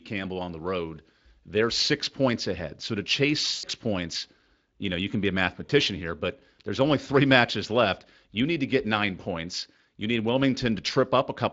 Campbell on the road, they're six points ahead. So to chase six points, you know, you can be a mathematician here, but there's only three matches left. You need to get nine points. You need Wilmington to trip up a couple